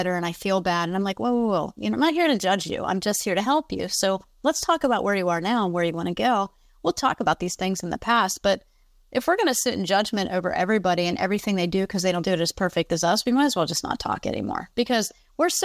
better and I feel bad. And I'm like, whoa, whoa, whoa. You know, I'm not here to judge you. I'm just here to help you. So let's talk about where you are now and where you want to go. We'll talk about these things in the past, but if we're going to sit in judgment over everybody and everything they do because they don't do it as perfect as us, we might as well just not talk anymore because we're so